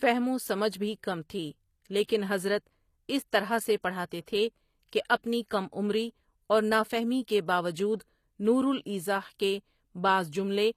فہم وسمجھ بھی کم تھی، لیکن حضرتؒ اس طرح سے پڑھاتے تھے کہ اپنی کم عمری اور نافہمی کے باوجود نور الایضاح کے بعض جملے